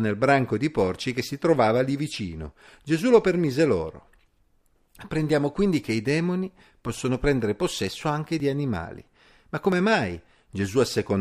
nel branco di porci che si trovava lì vicino. Gesù lo permise loro. Apprendiamo quindi che i demoni possono prendere possesso anche di animali. Ma come mai Gesù assecondò